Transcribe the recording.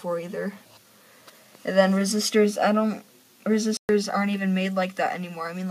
before either. And then resistors, I don't, resistors aren't even made like that anymore. I mean,